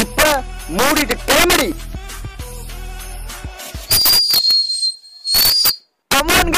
இப்ப மூடிட்டு கிளம்படி கமான்